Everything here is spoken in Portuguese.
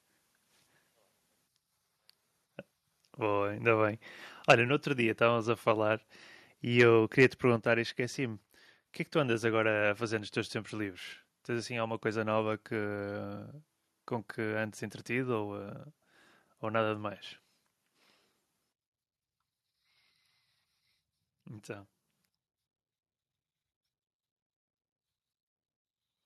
Boa, ainda bem. Olha, no outro dia estávamos a falar e eu queria te perguntar e esqueci-me. O que é que tu andas agora a fazer nos teus tempos livres? Tens assim alguma coisa nova que com que antes entretido ou, eh, ou nada de mais? Então,